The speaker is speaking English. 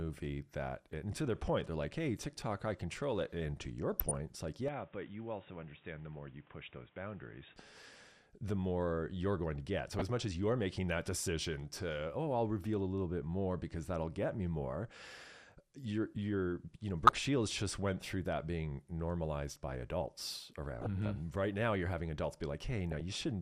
movie that and to their point they're like hey tiktok i control it and to your point it's like yeah but you also understand the more you push those boundaries the more you're going to get so as much as you're making that decision to oh i'll reveal a little bit more because that'll get me more your your you know Brooke Shields just went through that being normalized by adults around mm-hmm. them. Right now, you're having adults be like, "Hey, no, you shouldn't